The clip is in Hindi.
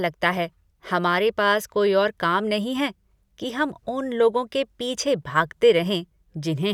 लगता है, हमारे पास कोई और काम नहीं है कि हम उन लोगों के पीछे भागते रहें जिन्हें